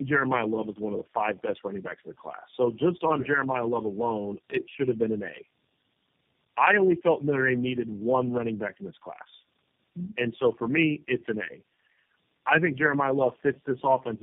Jeremiyah Love is one of the five best running backs in the class. So just on really? Jeremiyah Love alone, it should have been an A. I only felt Notre Dame needed one running back in this class. Mm-hmm. And so for me, it's an A. I think Jeremiyah Love fits this offense